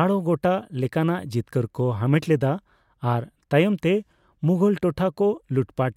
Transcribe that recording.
ᱴᱷᱟᱲᱚ ᱜᱚᱴᱟ ᱞᱮᱠᱟᱱᱟᱜ ᱡᱤᱛᱠᱟᱹᱨ ᱠᱚ ᱦᱟᱢᱮᱴ ᱞᱮᱫᱟ ᱟᱨ ᱛᱟᱭᱚᱢ ᱛᱮ ᱢᱳᱝᱜᱚᱞ ᱴᱚᱴᱷᱟ ᱠᱚ ᱞᱩᱴᱯᱟᱴ